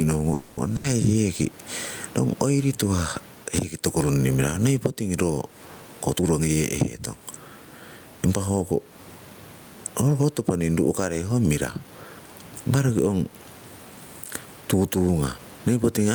nohungong ong neki ong oiri tuhah heki tokurunni mirahu, ro koturo ngoyehetong. Impah hoko toponing ruhkarei oh mirahu, roki ong tutungah. Noi potingi